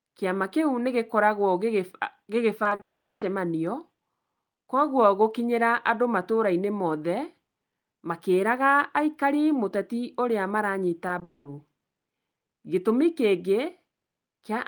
kĩama kĩu nĩgĩkoragwo gĩgĩba, gĩgĩbanga mĩcemanio, kwogwo gũkinyĩra andũ matũũra-inĩ mothe makĩĩraga aikari mũteti ũrĩa maranyita Gĩtũmi kĩngĩ kĩa